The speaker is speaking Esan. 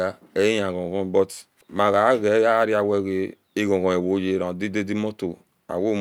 oihie ghon ghon but agava ara aghon anwoye radidadi motor